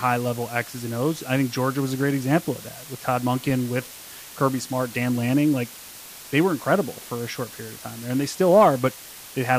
high level X's and O's. I think Georgia was a great example of that with Todd Monken, with Kirby Smart, Dan Lanning. Like they were incredible for a short period of time there, and they still are, but they had